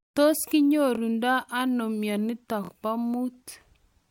Tos kinyorundoi anoo mionitok poo muut?